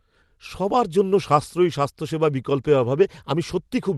সবার জন্য সাশ্রয়ী স্বাস্থ্যসেবা বিকল্পের অভাবে আমি সত্যিই খুব